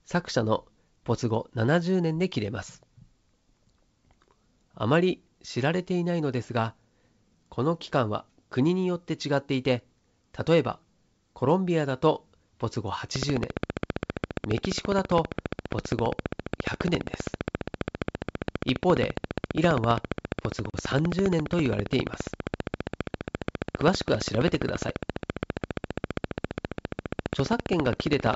作者の没後70年で切れますあまり知られていないのですがこの期間は国によって違っていて、例えばコロンビアだと没後80年、メキシコだと没後100年です。一方でイランは没後30年と言われています。詳しくは調べてください。著作権が切れた